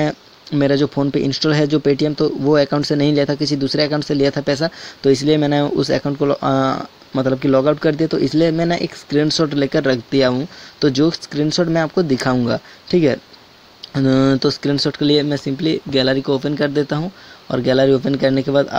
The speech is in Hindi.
मेरा जो फ़ोन पे इंस्टॉल है जो पेटीएम तो वो अकाउंट से नहीं लिया था किसी दूसरे अकाउंट से लिया था पैसा तो इसलिए मैंने उस अकाउंट को आ, मतलब कि लॉगआउट कर दिया तो इसलिए मैंने एक स्क्रीनशॉट लेकर रख दिया हूँ तो जो स्क्रीनशॉट मैं आपको दिखाऊंगा ठीक है तो शॉट के लिए मैं सिंपली गैलरी को ओपन कर देता हूँ और गैलरी ओपन करने के बाद